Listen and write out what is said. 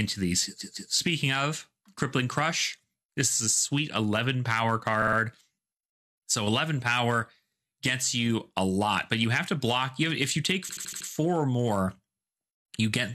into these. Speaking of Crippling Crush, this is a sweet 11 power card. So 11 power gets you a lot, but you have to block. You have, if you take four or more, you get